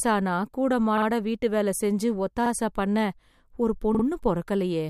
வயசானா, கூடமாட வீட்டுவேல செஞ்சு, ஒத்தாச பண்ண ஒரு பொண்ணு பொறக்கலயே...